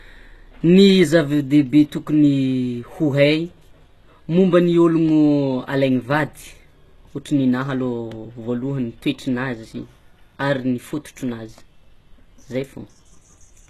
Ny zavadehibe tokony ho hay momba ny ologno alaigny vady ôhatry ny anah aloh voalohany toetrinazy ary ny fototronazy zay fôgna.